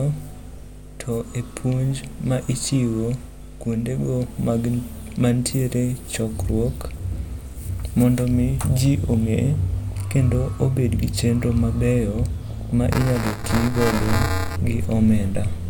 to e puonj ma ichiwo kuondego mantiere chokruok mondo omi ji ong'e kendo obed gi chenro mabeyo ma inyalo tigodo gi omenda.